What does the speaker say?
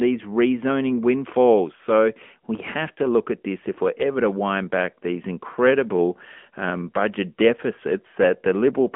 these rezoning windfalls. So we have to look at this if we're ever to wind back these incredible um, budget deficits that the Liberal